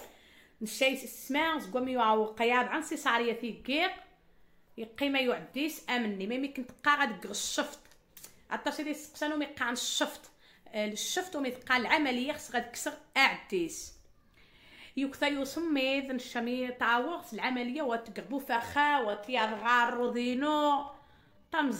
نشايس السماء زقوم يعوق قياد عن سيسارية في قيق يقيمة يعديس امني ميمي كنت قاعد غادق الشفط عطاشي دي سقسانو ميقان الشفط الشفط آه، وميتقى العملية خص غتكسر اعديس يكثيو سميد نشامي تاوغس العملية وتقربو فخا غار رودينو طام